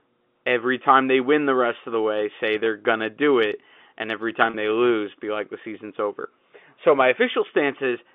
every time they win the rest of the way, say they're going to do it. And every time they lose, be like, the season's over. So my official stance is